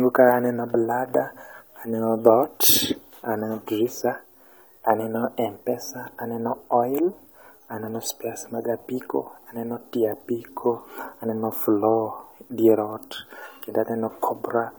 ka aneno blada, aneno dhot, aneno drisa, aneno Mpesa, aneno oil, aneno spares mag apiko, aneno tie apiko, aneno floor, dier ot. Kendo aneno cobra,